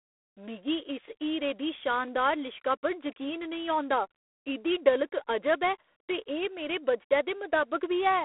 मिगी इस हीरे दी शानदार लिश्का पर जकीन नेईं औंदा! इ'दी डलक अजब ऐ, ते एह् मेरे बजटै दे मताबक बी ऐ।